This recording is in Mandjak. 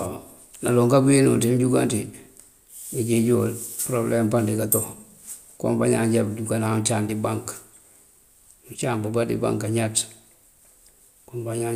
naloŋ këëwínu ţím junkan ţi mëënjeeji uwul përobëlem paŋ dí káto. Koon bañaan búujá búunjunkanan uncáam dí bank. Uncáam pëëmbá ţí bank añaţ, unká iñaan